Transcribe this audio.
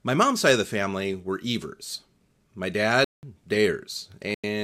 My mom's side of the family were Evers. My dad dares.